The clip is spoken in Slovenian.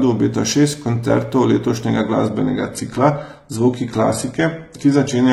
obeta šest koncertov letošnjega glasbenega cikla Zvoki klasike, ki začenja